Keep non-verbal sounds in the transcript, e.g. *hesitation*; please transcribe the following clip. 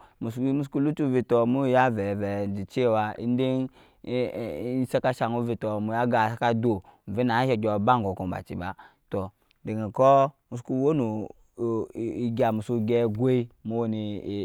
tɔɔ mu ya vɛi vɛi daciwa indai. *hesitation* saka shang vɛtɔɔ mu yɔ aga saka dor agvenak nasa gyɔɔ ba gogkɔɔ baci ba tɔɔ dage gogkɔɔ musuku wɛi nɔɔ *hesitation* egyang kɛ musu gɛp gwui mu wɛ ni *hesitation*